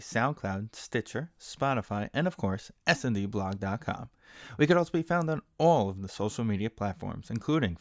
SoundCloud, Stitcher, Spotify, and of course, sndblog.com. We could also be found on all of the social media platforms, including